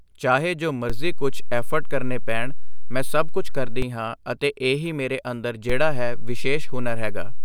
ਚਾਹੇ ਜੋ ਮਰਜ਼ੀ ਕੁਛ ਐਫਰਟ ਕਰਨੇ ਪੈਣ ਮੈਂ ਸਭ ਕੁਛ ਕਰਦੀ ਹਾਂ ਅਤੇ ਇਹ ਹੀ ਮੇਰੇ ਅੰਦਰ ਜਿਹੜਾ ਹੈ ਵਿਸ਼ੇਸ਼ ਹੁਨਰ ਹੈਗਾ।